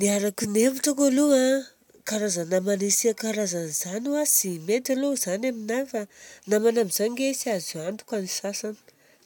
Ny araky ny hevitrako aloha a karaza namana isan-karazany izany tsy oa tsy mety aloha zany amina fa namana amizao ange tsy azo antoka ny sasany,